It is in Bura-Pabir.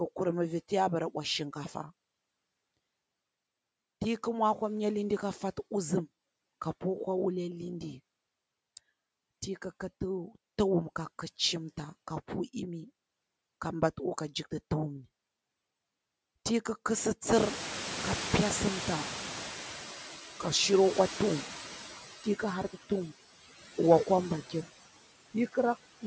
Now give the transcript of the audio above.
kuri, mi virti ya bara bwa shinkafa, ti ki mwa akwa mnya lidi ka fat ntsum ka pokwa wule lidi, tiki kiti thhum ka kicimta, ka pu iri ka barta uwu ka jikti tuhum ti ki kitsi tsir ka pesimta ka shirwa kwa tuhum, ti ik harti tuhum uwu akwa ba kir, ti ik